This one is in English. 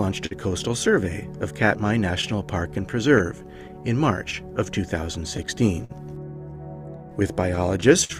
launched a coastal survey of Katmai National Park and Preserve in March of 2016. With biologists from